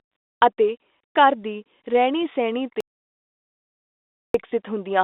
ਅਤੇ ਘਰ ਦੀ ਰਹਿਣੀ ਸਹਿਣੀ ਤੇ ਵਿਕਸਿਤ ਹੁੰਦੀਆਂ